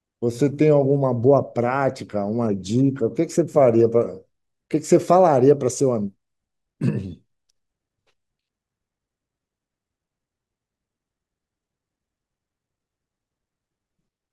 Você tem alguma boa prática, uma dica? O que que você faria para, o que que você falaria para seu amigo?